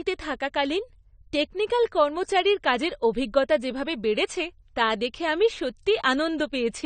থাকাকালীন টেকনিকাল কর্মচারীর কাজের অভিজ্ঞতা যেভাবে বেড়েছে তা দেখে আমি সত্যিই আনন্দ পেয়েছিলাম।